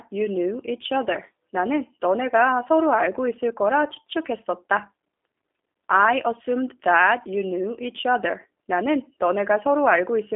you knew each other. 나는 너네가 서로 알고 있을 거라 추측했었다. I assumed that you knew each other. 나는 너네가 서로 알고 있을